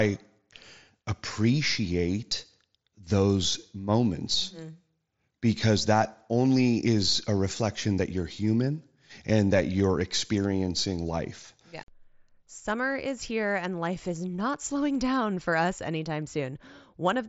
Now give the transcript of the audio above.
I appreciate those moments mm-hmm. because that only is a reflection that you're human and that you're experiencing life. Yeah. Summer is here and life is not slowing down for us anytime soon. One of